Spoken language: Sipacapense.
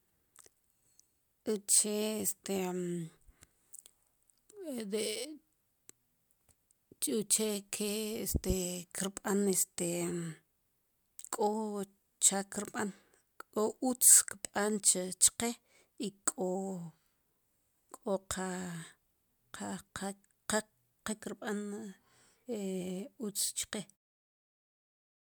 uche este uche ke este kirb'an este k'o chaak kirb'an k'o utz kb'an che chqe i k'o qa kirb'an utz chqe kumo